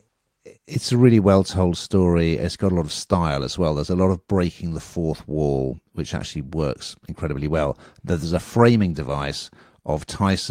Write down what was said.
it's a really well told story. It's got a lot of style as well. There's a lot of breaking the fourth wall, which actually works incredibly well. There's a framing device of Tyson